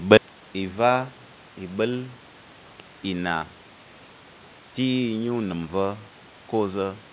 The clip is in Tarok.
ìva, ìva, ìbəl, ìna te i yi unəm va̱ ká̱ oza̱